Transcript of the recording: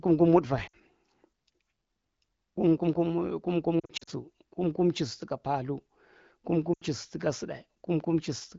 kum kum kum’nchis tuka paalthu, kum kum chis tuka sutdae, kum kum chis tuka